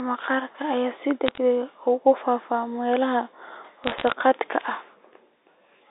maqaarka ayaa si degdeg ah ugu faafa meelaha wasakhda ah.